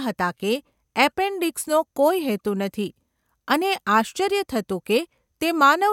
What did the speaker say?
હતા કે એપેન્ડીક્સનો કોઈ હેતુ નથી, અને આશ્ચર્ય થતું કે તે માનવ